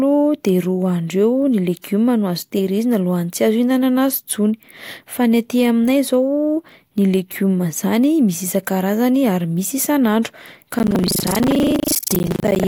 aloha de roa andro eo ny legioma no azo tahirizina alohan'ny tsy azo ihinanana azy intsony, fa ny aty aminay izao ny legioma izany misy isan-karazany ary misy isan'andro ka noho izany tsy de mitahiry